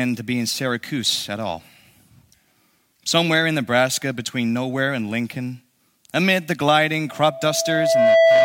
been to be in Syracuse at all. Somewhere in Nebraska, between nowhere and Lincoln, amid the gliding crop dusters and the pale